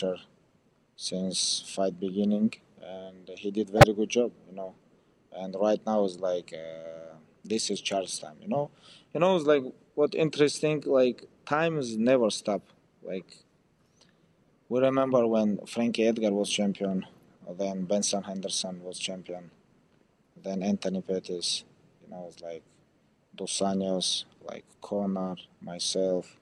since fight beginning, and he did very good job. You know, and right now it's like. Uh, this is charles time you know you know it's like what interesting like time is never stop like we remember when frankie edgar was champion then benson henderson was champion then anthony pettis you know it's like dos anjos like conor myself